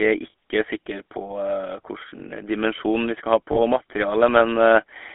Vi er ikke sikker på kossjn dimensjon vi skal ha på materialet, men